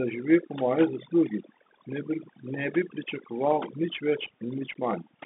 da živi po moji zaslugi, ne bi pričakoval nič več in nič manj.